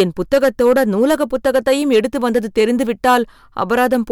என் புத்தகத்தோட நூலக புத்தகத்தையும் எடுத்துட்டு வந்தது தெரிந்து விட்டால் அபராதம்